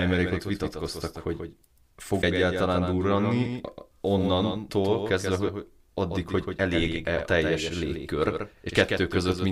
Oppenheimerék ott vitatkoztak, hogy fog egyáltalán durranni onnantól kezdve, hogy addig, hogy elég-e a teljes légkör, és kettő között